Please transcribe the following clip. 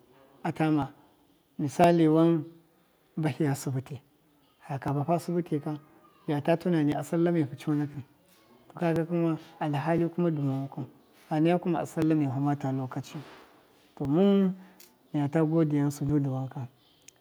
a tama mɨsalɨ wan bahiya sɨpɨtɨ fakwa bafa sɨfɨtɨka fɨyata tɨnanɨ a salla mefu gan conakɨn kaga kuma alahalɨ kuma dɨma wankau fanaya kuma asallame fumau ta cokaciyu, to mɨn miya ta gode ghɨnsɨ gabo da wanka,